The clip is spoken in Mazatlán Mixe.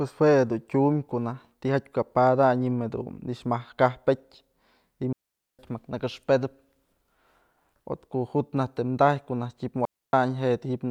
Pues jue dun tyum ko'o najk tijatyë ka padañ ji'im jedun nëkx mëjkajpetyë ji'im tijatyë jak nëkëxpëdëp o ko'o jut najtyë tëm tajyë ko'o najtyë ji'ib wa'atañ je'e dun ji'ib